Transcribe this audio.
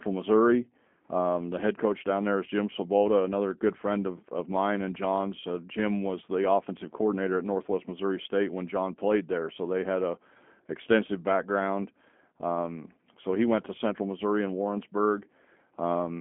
Missouri. Um, the head coach down there is Jim Svoboda, another good friend of, of mine and John's. Uh, Jim was the offensive coordinator at Northwest Missouri State when John played there, so they had a extensive background. Um, so he went to Central Missouri in Warrensburg um,